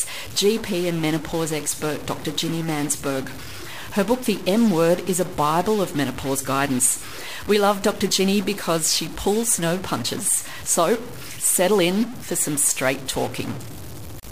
GP and menopause expert Dr. Ginni Mansberg. Her book, The M Word, is a Bible of menopause guidance. We love Dr. Ginni because she pulls no punches. So, settle in for some straight talking.